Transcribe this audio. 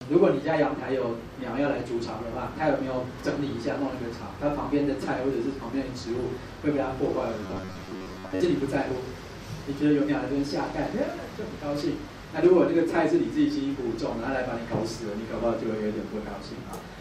如果你家阳台有鸟要来筑巢的话，它有没有整理一下，弄一个巢？它旁边的菜或者是旁边的植物会被它破坏了，让还是你不在乎？你觉得有鸟来这边下蛋就很高兴？那如果这个菜是你自己辛辛苦苦种，它来把你搞死了，你搞不好就会有点不高兴。